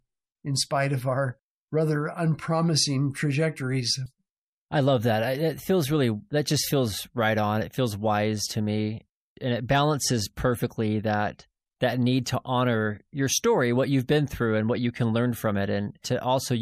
in spite of our rather unpromising trajectories. I love that. It feels really, that just feels right on. It feels wise to me. And it balances perfectly that that need to honor your story, what you've been through, and what you can learn from it, and to also